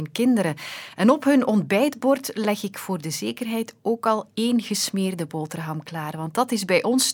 kinderen. En op hun ontbijtbord leg ik voor de zekerheid ook al één gesmeerde boterham klaar. Want dat is bij ons